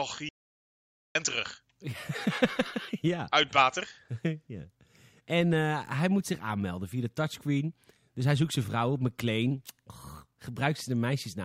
nostalgie. terug, uit ja. Uitbater. ja. En eh, hij moet zich aanmelden via de touchscreen. Dus hij zoekt zijn vrouw op, McLean. gebruikt ze de meisjesnaam.